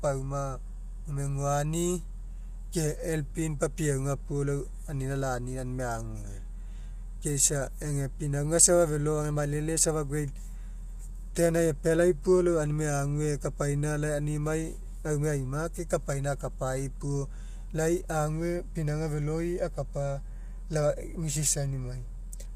felopauma gkme guani ke helping papiega puo lau anina lani aunimai ague. Ke isa age pinauga safa felo age malele safa grade ten'ai epealai puo lau aunimai ague kapaina lai aunimai gaumai aima ke kapaina akapai'i puo lai ague pinauga feloi akapa lau mrs aunimai.